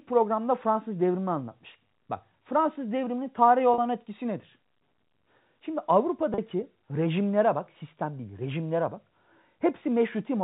programda Fransız devrimi anlatmış. Bak Fransız devriminin tarihi olan etkisi nedir? Şimdi Avrupa'daki rejimlere bak sistem değil rejimlere bak. Hepsi meşruti